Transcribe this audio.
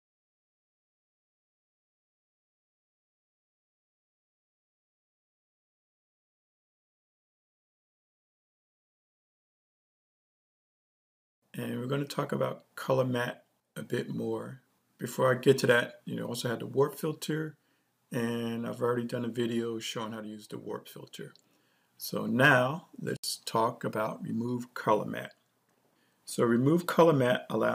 And we're going to talk about color matte a bit more. Before I get to that, you know, also had the warp filter, and I've already done a video showing how to use the warp filter. So now let's talk about remove color matte. So remove color matte allows